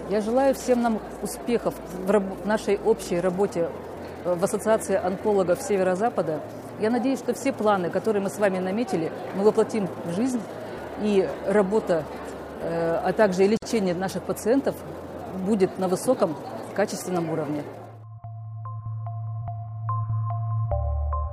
я желаю всем нам успехов в нашей общей работе э, в Ассоциации онкологов Северо-Запада. Я надеюсь, что все планы, которые мы с вами наметили, мы воплотим в жизнь и работа, э, а также и лечение наших пациентов будет на высоком качественном уровне.